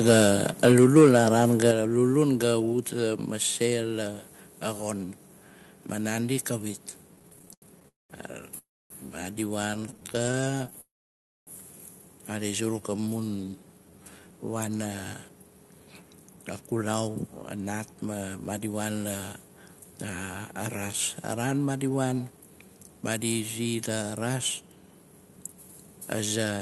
ga lulun, la raan ga lulun, ga wat masei la a xon, ma naandi xawit. Madi waan ka, madi zuruk amun waana kulau, a naat ma madi waan la raas. A raan maadi waan maadi zi la raas, aza